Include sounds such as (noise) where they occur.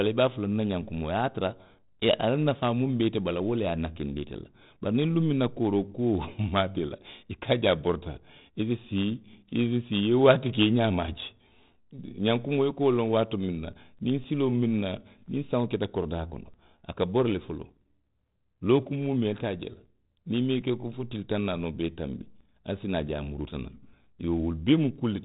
i ka a fo le nna ňankumoo, wo ye a tara e, a la nafaa miŋ be i te bala wo le ye a nakindi ite la. Bari niŋ luŋ miw na kooroo kuo (laughs) maata i la. i ka a je a borita, i sii sii, i si sii (laughs) i ye waati ke i ňaa maŋ a je. ňankumoo, i ka wo loŋ waatoo miŋ na, niŋ siloo miŋ na, niŋ saŋo keta koridaa kono. a ka bori le foloo. Lookuŋ muumee ite a je la, niŋ i maŋ i keekuŋ fo tili taŋ naanoo bee ye tanbi, ali si naa je a muuruuta naŋ. Iyoo wolu bee mu kuolu le ti